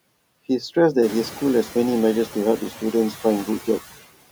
he stressed that his school has many measures to help its students find good jobs